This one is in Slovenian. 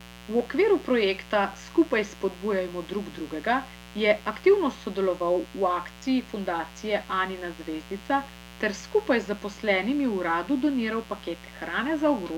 V okviru projekta Skupaj spodbujajmo drug drugega je aktivno sodeloval v akciji Fundacije Anina zvezdica ter skupaj z zaposlenimi v uradu doniral pakete hrane za